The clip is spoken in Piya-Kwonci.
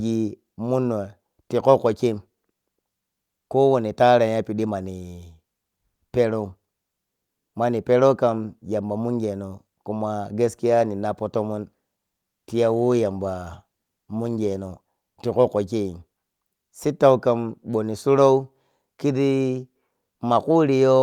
munnon ti kokko kem ko wani tarran yapidi manni perou, manni perou kam yambo munge no kuma gaskiya ni nappo tomon who yamba munyeno ti kokko kei sittau kam bho nisurou kiȝi ma kuri